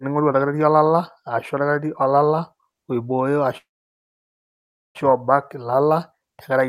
teningoru oldakitari olala ashu oldakitari olala oiboyo ashu obak ilala tenkaraki